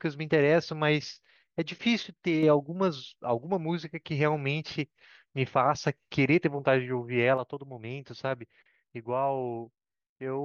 me interessam, mas é difícil ter algumas, alguma música que realmente me faça querer ter vontade de ouvir ela a todo momento, sabe? Igual eu